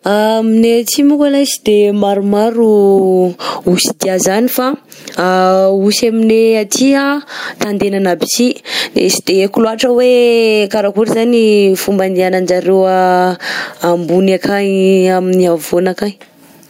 Aminay aty moko lay sy de maromaro osidia zany fa osy aminay aty anh tandenana aby si de sy de haiko loatra hoe karakory zany fomba andehanan-jareo ambony akagny amin'ny havoana akagny.